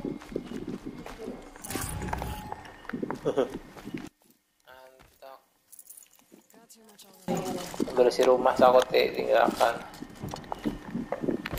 Bersih rumah takut ditinggalkan.